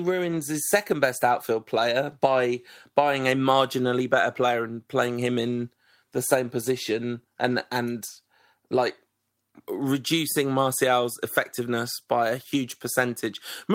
ruins his second best outfield player by buying a marginally better player and playing him in the same position and and like reducing Martial's effectiveness by a huge percentage.